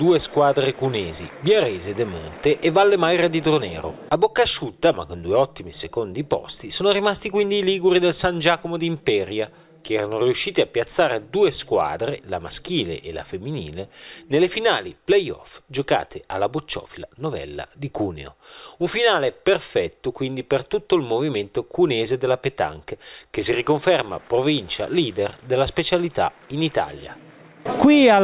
due squadre cunesi, Biarese De Monte e Valle Maira di Tronero. A bocca asciutta, ma con due ottimi secondi posti, sono rimasti quindi i liguri del San Giacomo di Imperia, che erano riusciti a piazzare due squadre, la maschile e la femminile, nelle finali playoff giocate alla bocciofila novella di Cuneo. Un finale perfetto quindi per tutto il movimento cunese della petanque, che si riconferma provincia leader della specialità in Italia. Qui